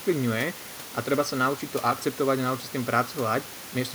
ovplyvňuje a treba sa naučiť to akceptovať a naučiť s tým pracovať, miesto